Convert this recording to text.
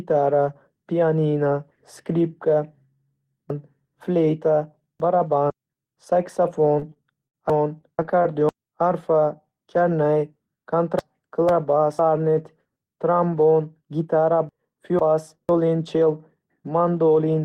Gitara, pianino, skripka, baraban, fleyta, saksofon, akordeon, arfa, karnay, kontrabas, klarnet, trombon, gitara bas, violonchel, mandolin,